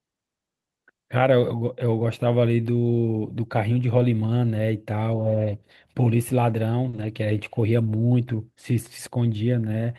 Cara, eu, eu eu gostava ali do, do carrinho de rolimã, né, e tal, é, polícia e ladrão, né, que a gente corria muito, se, se escondia, né,